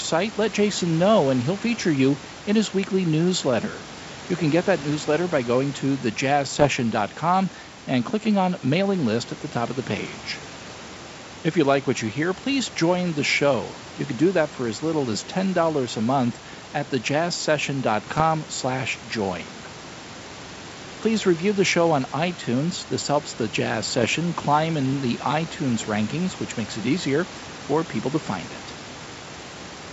site, let Jason know and he'll feature you in his weekly newsletter. You can get that newsletter by going to thejazzsession.com and clicking on mailing list at the top of the page. If you like what you hear, please join the show. You can do that for as little as $10 a month at thejazzsession.com slash join. Please review the show on iTunes. This helps the jazz session climb in the iTunes rankings, which makes it easier for people to find it.